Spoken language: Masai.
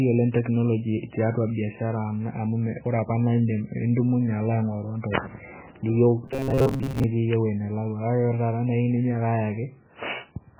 oleng technology atua biashara amu ore apa na idumunye alo aingoru ntokikini niyol te nairobi nitiye ewoi nalakwa kakee ore taata na ekindimi ake ayaki